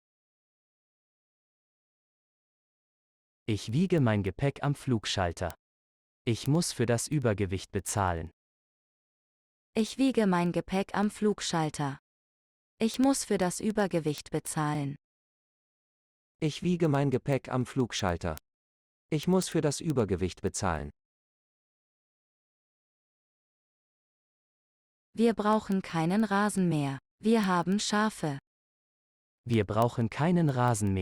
Ich wiege mein Gepäck am Flugschalter. Ich muss für das Übergewicht bezahlen. Ich wiege mein Gepäck am Flugschalter. Ich muss für das Übergewicht bezahlen. Ich wiege mein Gepäck am Flugschalter. Ich muss für das Übergewicht bezahlen. Wir brauchen keinen Rasen mehr. Wir haben Schafe. Wir brauchen keinen Rasen